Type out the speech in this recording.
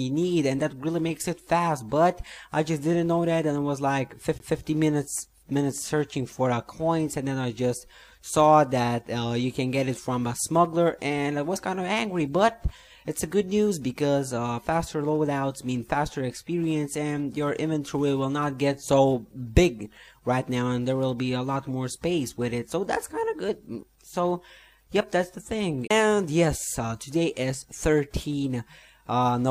you need and that really makes it fast but I just didn't know that and it was like 50 minutes minutes searching for our coins and then I just saw that uh, you can get it from a smuggler and I was kind of angry but it's a good news because uh, faster loadouts mean faster experience and your inventory will not get so big right now and there will be a lot more space with it so that's kind of good mm, so Yep, that's the thing. And yes, uh, today is 13 uh,